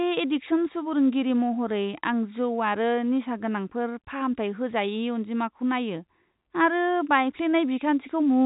addiction सुबुरुनगिरि महरै, आं जौ आरो निसागोनांफोर फाहामथाय होजायै अनजिमाखौ नायो आरो बायफ्लेनाय बिखान्थिखौ